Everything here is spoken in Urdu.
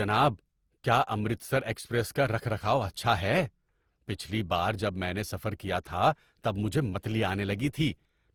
جناب، کیا امرتسر ایکسپریس کا رکھ رکھاؤ اچھا ہے؟ پچھلی بار جب میں نے سفر کیا تھا تب مجھے متلی آنے لگی تھی۔